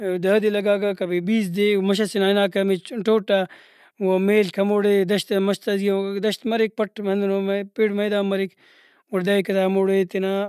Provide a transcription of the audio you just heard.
دہ دے لگاکہ کبھی بیس دے مش سے نا ہناکہ ہمے ٹوٹ آ گڑا میلک ہموڑے دشت ئنا مش تا زیہا دشت مریک پٹ ہندنو مریک پِڑ میدان مریک گڑا دریکہ دا ہموڑے تینا